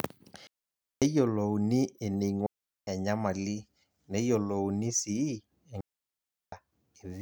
Neyiolouni eneing'ua enyamali, neyiolouni sii e